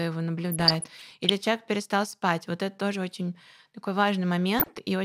его наблюдает. Или человек перестал спать. Вот это тоже очень такой важный момент. И